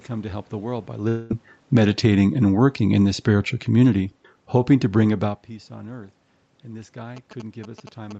come to help the world by living, meditating, and working in this spiritual community, hoping to bring about peace on earth, and this guy couldn't give us the time of